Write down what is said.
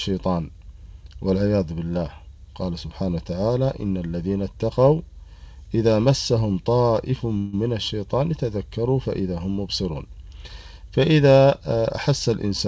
الشيطان والعياذ بالله قال سبحانه وتعالى إن الذين اتقوا إذا مسهم طائف من الشيطان تذكروا فإذا هم مبصرون فإذا آه، أحس الإنسان